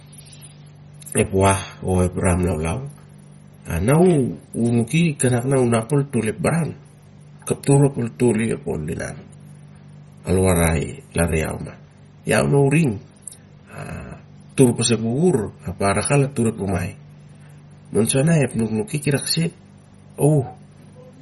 wah o onep rum laulau. "Na u nuki kanak na u nap ol tol ep barana kap tur ap ol ol tol i ap ol inan. Al warai i lar lau. iau na uring natur pas ep wawar ap a ruk al atur ep rumai. ep nuknukik i rak seh oh